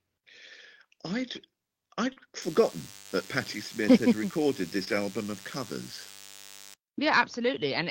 I'd I'd forgotten that Patti Smith had recorded this album of covers. Yeah, absolutely, and